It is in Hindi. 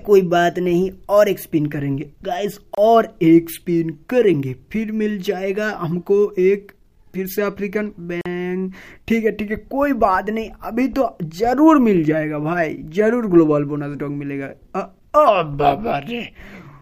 कोई बात नहीं और एक स्पिन करेंगे गाइस और एक स्पिन करेंगे फिर मिल जाएगा हमको एक फिर से अफ्रीकन बैंग ठीक है ठीक है कोई बात नहीं अभी तो ज़रूर मिल जाएगा भाई ज़रूर ग्लोबल बोनस डॉग मिलेगा बाबा रे